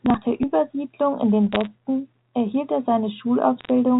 Nach der Übersiedlung in den Westen, erhielt er seine Schulausbildung